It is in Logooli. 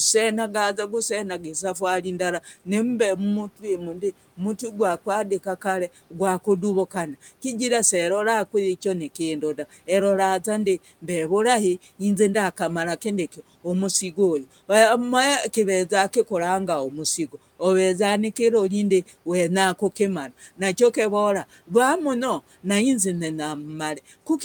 Gosenaga gosenaga isafari ndara nimmbe mmutwimundi, mtwi gwakadika kare, gwakuduvukana kijira seroraku yicho nikindu da, erorazandi mb vurahi nnzii ndakamara kindikii umsigu uyu, umanye keveza kikuranga umsigu oveza nekekorindi wenya kukimara, nacho kevorandi rwamnyo nainzi nyenya mmare